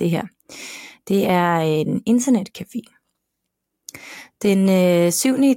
det her. Det er en internetcafé. Den 7.